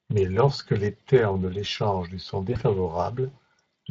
Mais lorsque les termes de l'échange lui sont défavorables,